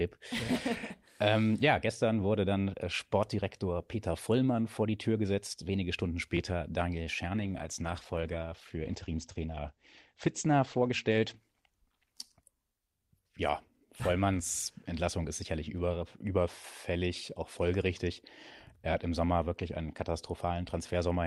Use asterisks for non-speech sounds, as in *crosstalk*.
*laughs* *laughs* ähm, ja, gestern wurde dann äh, Sportdirektor Peter Vollmann vor die Tür gesetzt. Wenige Stunden später Daniel Scherning als Nachfolger für Interimstrainer Fitzner vorgestellt. Ja, Vollmanns *laughs* Entlassung ist sicherlich über, überfällig, auch folgerichtig. Er hat im Sommer wirklich einen katastrophalen Transfersommer